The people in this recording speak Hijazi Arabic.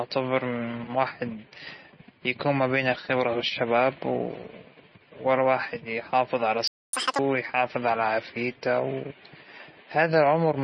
الطفولة تبعى، الحمد لله أنا عشت طفولة مرة سعيدة، فى ظل وجود والدى الله يرحمه، ووالدتى الله يحفظها، بعتقد أن هذى الفترة